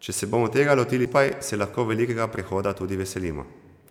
Če se bomo tega lotili skupaj, se lahko velikega prehoda tudi veselimo.